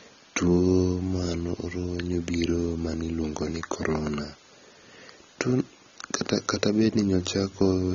tuo mane obiro mane iluongo ni korona, tuo kata bed nine ochako